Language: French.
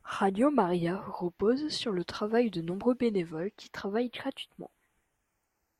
Radio Maria repose sur le travail de nombreux bénévoles qui travaillent gratuitement.